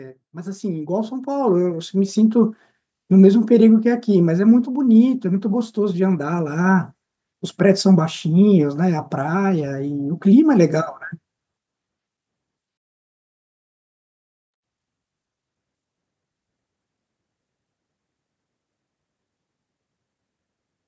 Mas assim, igual São Paulo, eu me sinto no mesmo perigo que aqui, mas é muito bonito, é muito gostoso de andar lá. Os prédios são baixinhos, né? A praia e o clima é legal.